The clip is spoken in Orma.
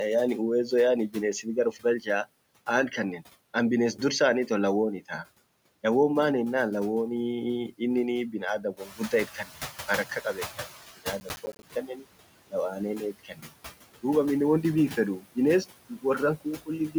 uwezo yaani binnesit gar uf galchaa ant kannen an bines dursa an ito lawwon itaa, lawwon maan ennan lawwon ee inin binaadam won gudda it kanna barakka kabeni aminen baraka kabeni biaadam fon itr kaneni, anen enen it kaneni dub aminen won dibi hinfenuu bines worran kun kullin